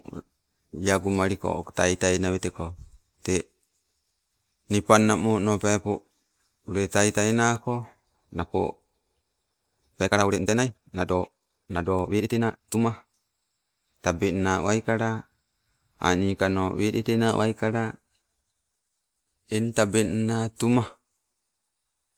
iagumaliko taitai naweteko. Tee nii pannamono peepo ule taitai nako, napo peekala oleng tenia, nado, nado weletena tuma. Tabengna waikala anikanno weletena waika. Eng tabbengna tuma,